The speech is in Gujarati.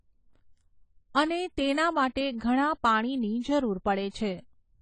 અને તેના માટે ઘણા પાણીની જરૂર પડે છે.